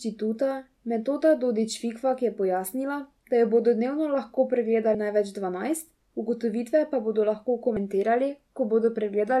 inštituta Metoda Dodič Fikfak je pojasnila, da jih bodo dnevno lahko pregledali največ dvanajst, ugotovitve pa bodo lahko komentirali, ko bodo pregledali